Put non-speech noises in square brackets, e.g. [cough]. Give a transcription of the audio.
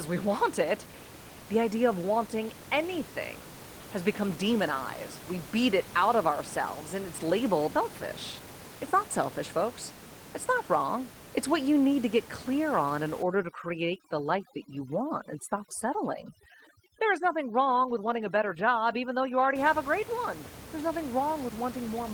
we [laughs] want it, the idea of wanting anything has become demonized. We beat it out of ourselves and it's labeled selfish. It's not selfish, folks. It's not wrong. It's what you need to get clear on in order to create the life that you want and stop settling. There is nothing wrong with wanting a better job, even though you already have a great one. There's nothing wrong with wanting more